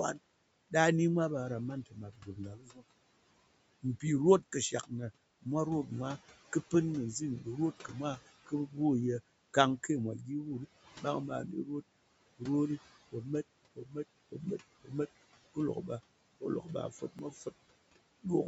kwan ɗa ni mwa ɓa gha man ta mwa mat gurum galis mwa ka. Npi ro kɨ shaktgh mwa rot mwa kɨ pin kɨ zin rot kɨ mwa go nyi ga kanke mwa ɓan ɓa a nyi ga kanke mwa ɓan ɓa a nyi rot pi ni po mat, po mat po mat, kɨ lok ɓa fot mwa fot ɗo kɨ